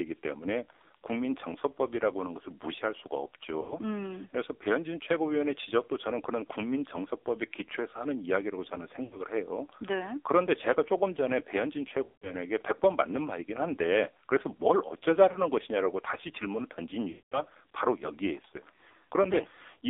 때문에 국민 정서법이라고 하는 것을 무시할 수가 없죠. 음. 그래서 배현진 최고위원의 지적도 저는 그런 국민 정서법에 기초해서 하는 이야기라고 저는 생각을 해요. 네. 그런데 제가 조금 전에 배현진 최고위원에게 100번 맞는 말이긴 한데 그래서 뭘 어쩌자라는 것이냐라고 다시 질문을 던진 바로 여기에 있어요. 그런데 네.